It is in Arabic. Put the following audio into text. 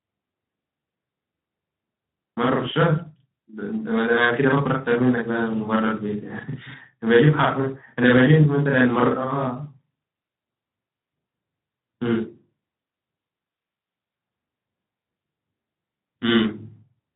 مره في الشهر ده ده انا على كده باكل اكتر منك بقى من بره البيت يعني بجيب حرفيا انا بجيب مثلا مره اه امم امم